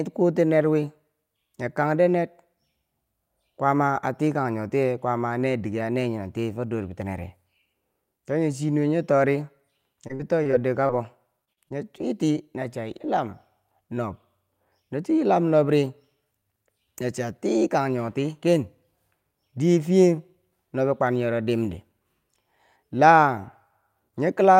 kuuti ner wi nye kande neer, kwaama a tikangnyotiye, kwaama a ne dige a nenyotiye fo dor bitinere to nyo chi nuwe nye tori nyeki to yoddi kabo nyichwiti nachiya yilam nob no chi yilam nobri, nachia tii kang nyoti ken diye fiyen nobi kwan nyero dimdii la nye kilabo